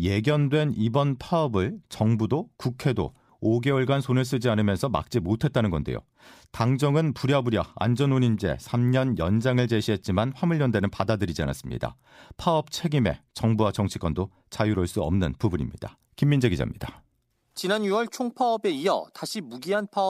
예견된 이번 파업을 정부도 국회도 5개월간 손을 쓰지 않으면서 막지 못했다는 건데요. 당정은 부랴부랴 안전운임제 3년 연장을 제시했지만 화물연대는 받아들이지 않았습니다. 파업 책임에 정부와 정치권도 자유로울 수 없는 부분입니다. 김민재 기자입니다. 지난 6월 총파업에 이어 다시 무기한 파업에